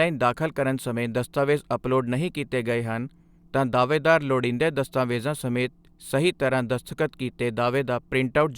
ਦਾਖਲ ਕਰਨ ਸਮੇਂ ਦਸਤਾਵੇਜ਼ ਅਪਲੋਡ ਨਹੀਂ ਕੀਤੇ ਗਏ ਹਨ, ਤਾਂ ਦਾਅਵੇਦਾਰ ਲੋੜੀਂਦੇ ਦਸਤਾਵੇਜ਼ਾਂ ਸਮੇਤ ਸਹੀ ਤਰ੍ਹਾਂ ਦਸਤਖਤ ਕੀਤੇ ਦਾਅਵੇ ਦਾ ਪ੍ਰਿੰਟਆਉਟ